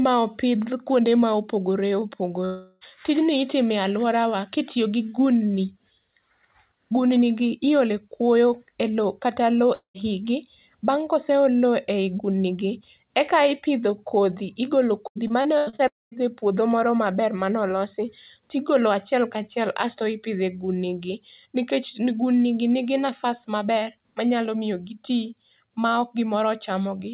ma opidh kuonde ma opogore opogore. Tijni itimo e lworawa kitiyo gi gundni. Gundnigi iole kuoyo kata lo igi. Bang' koseol lo ei gundnigi, eka ipidho kodhi. Igolo kodhi mane osepidhi e puodho moro maber manolosi, tigolo achiel kachiel asto ipidho e gundnigi. Nikech gundnigi nigi nafas maber, manyalo miyo giti ma ok gimoro ochamogi